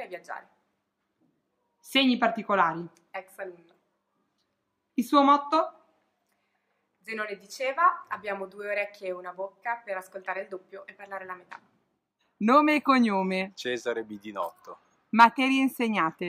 e viaggiare. Segni particolari. Ex alunno. Il suo motto? Zenone diceva, abbiamo due orecchie e una bocca per ascoltare il doppio e parlare la metà. Nome e cognome. Cesare Bidinotto. Materie insegnate.